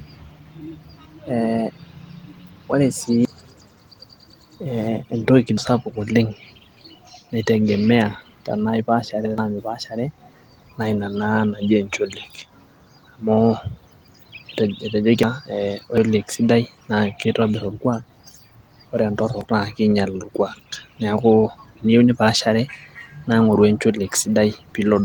elelero.ee ore sii ee entoki sapuk oleng naitegemea tenaa ipaashare tenaa mipaashare naa Ina naa. Naji encholiek amu, etejoki ore encholiek sidai naa kitobir orkuaak ore entorono naa king'ial, orkuaak. neeku teniyieu nipaashare naa ng'oru encholiek sidai pee ilo